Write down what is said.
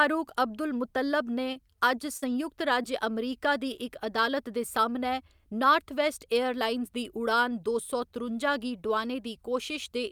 Farooq Abdul Mutallab ने अज्ज संयुक्त राज्य अमेरिका दी इक अदालत दे सामनै नार्थवेस्ट एयरलाइंस दी उड़ान दो सौ त्रुंजा गी डुआने दी कोशश दे